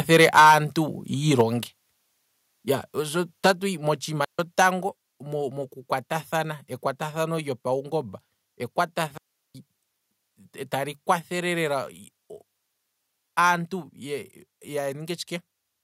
kwathele aantu yiilonge, se otatu hi motshiima tshotango, mokukwatathana ekwata thano lyopawungomba ekwata thano tali kwathele lela, aantu ya ninge tshike,